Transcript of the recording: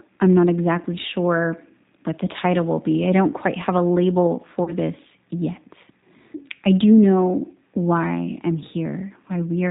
I'm not exactly sure what the title will be, I don't quite have a label for this yet. I do know why I'm here, why we are